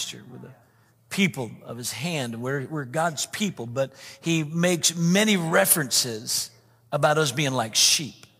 We're the people of his hand. We're, we're God's people, but he makes many references about us being like sheep.